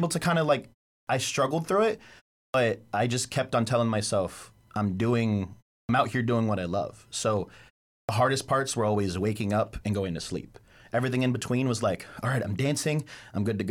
to kind of like, I struggled through it, but I just kept on telling myself, I'm doing, I'm out here doing what I love. So the hardest parts were always waking up and going to sleep. Everything in between was like, all right, I'm dancing, I'm good to